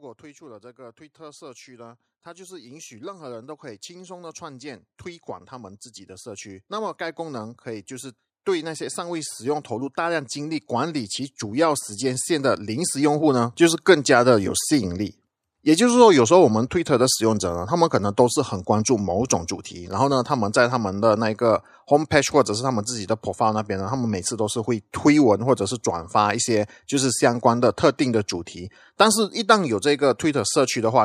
果推出了这个推特社区呢，它就是允许任何人都可以轻松的创建推广他们自己的社区。那么该功能可以就是对那些尚未使用、投入大量精力管理其主要时间线的临时用户呢，就是更加的有吸引力。也就是说，有时候我们推特的使用者呢，他们可能都是很关注某种主题，然后呢，他们在他们的那个。Homepage 或者是他们自己的 profile 那边呢，他们每次都是会推文或者是转发一些就是相关的特定的主题。但是，一旦有这个 Twitter 社区的话